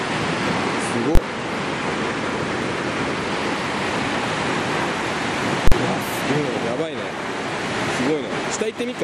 すごっいやすげえやばいねすごいね下行ってみっか